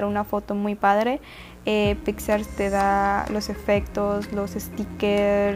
una foto muy padre, eh, Pixar te da los efectos, los stickers,